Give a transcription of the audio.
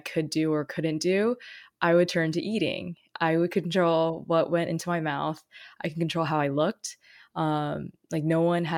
could do or couldn't do, I would turn to eating. I would control what went into my mouth. I can control how I looked. Um, like no one had